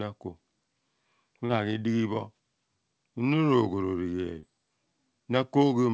ako ku na aghi dighi pho na ro gho ro righeel na agkooghiom